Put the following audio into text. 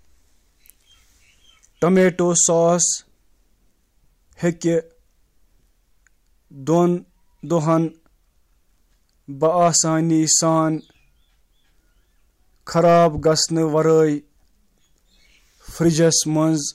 ٹماٹر چٹنی ہٕنٛدۍ پٲٹھۍ ہائی ایسڈ ڈبہٕ بند کھیٚن کھولنہٕ پتہٕ ہیٚکو یہِ استعمال کرنہٕ برٛونٛہہ پانٛژن پیٚٹھٕ ستن دۄہن ریفریجریٹرس منٛز محفوٗظ